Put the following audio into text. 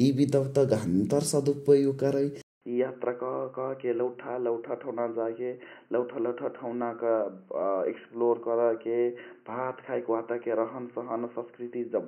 इ बिदवा त गहनी सदुपायोग करइ । इ यात्रा क क के लउठा लउठा ठउना जाके लउठा लउठा ठउना एक्स्पोर कर के भात खाइ के वातके रहन सहन सस्किर्ती